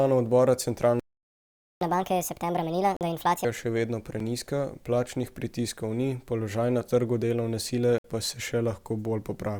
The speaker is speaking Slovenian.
članov odbora centralne banke je septembra menila, da je inflacija še vedno prenizka, plačnih pritiskov ni, položaj na trgu delovne sile pa se še lahko bolj popravi.